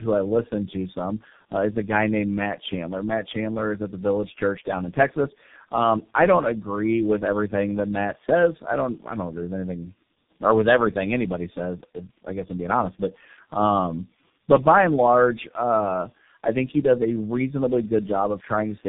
who I listen to some uh, is a guy named Matt Chandler. Matt Chandler is at the Village Church down in Texas. Um, I don't agree with everything that Matt says. I don't. I don't agree with anything anything or with everything anybody says. If I guess I'm being honest, but um, but by and large, uh, I think he does a reasonably good job of trying to